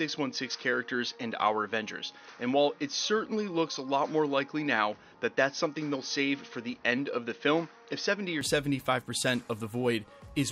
616 characters and our Avengers. And while it certainly looks a lot more likely now that that's something they'll save for the end of the film, if 70 or 75% of the void is